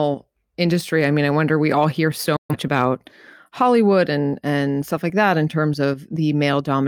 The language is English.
industry. I mean, I wonder we all hear so much about Hollywood and and stuff like that in terms of the male dominated